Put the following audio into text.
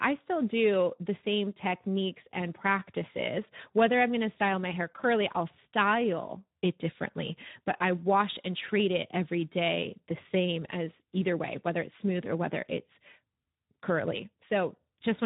I still do the same techniques and practices. Whether I'm going to style my hair curly, I'll style it differently, but I wash and treat it every day the same as either way, whether it's smooth or whether it's curly. So just want